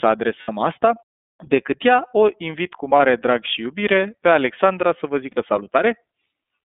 adresăm asta, decât ea, o invit cu mare drag și iubire pe Alexandra să vă zică salutare.